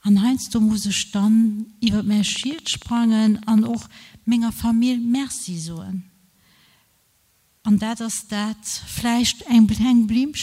an heinz du muss ich dann über marschiert sprangen an auch menge familie merci so an da das dat fleisch einhäng